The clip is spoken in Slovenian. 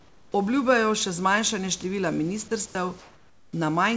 Obljubljajo še zmanjšanje števila ministrstev na manj